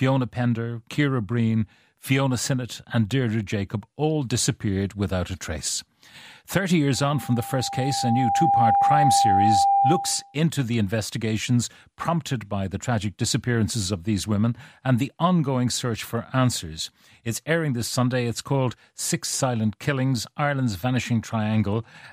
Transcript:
Fiona Pender, Ciara Breen, Fiona Sinnott, and Deirdre Jacob all disappeared without a trace. 30 years on from the first case, a new two part crime series looks into the investigations prompted by the tragic disappearances of these women and the ongoing search for answers. It's airing this Sunday. It's called Six Silent Killings Ireland's Vanishing Triangle.